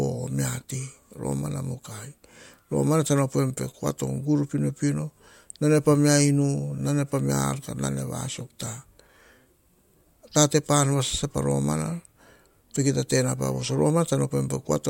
o amia ti romana va mukai romana, nom op enom pe kua to gur pinopino, nane pa mmia en nu ka nane vasok ta. Tate pa om vasasa pa romana to kita tena pa voso op pe koa to